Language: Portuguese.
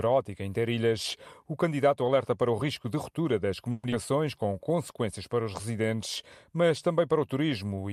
ótica Interilhas, o candidato alerta para o risco de ruptura das comunicações, com consequências para os residentes, mas também para o turismo